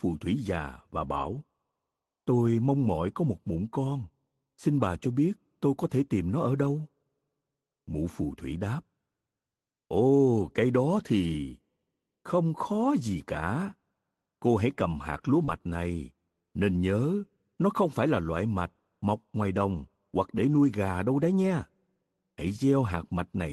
phù thủy già và bảo, Tôi mong mỏi có một mụn con, xin bà cho biết tôi có thể tìm nó ở đâu. Mụ phù thủy đáp, Ồ, cái đó thì không khó gì cả. Cô hãy cầm hạt lúa mạch này, nên nhớ nó không phải là loại mạch mọc ngoài đồng hoặc để nuôi gà đâu đấy nha. Hãy gieo hạt mạch này